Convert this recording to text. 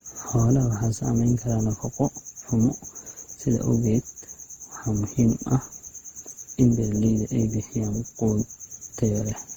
Xoolaha waxa saamayn kara nafaqo xumo, sidaa awgeed waxa muhiim ah in beeralayda ay bixiyaan quud tayo leh.